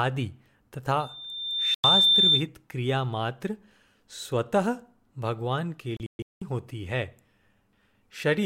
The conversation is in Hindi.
आदि तथा शास्त्रविहित क्रिया मात्र स्वतः भगवान के लिए ही होती है शरीर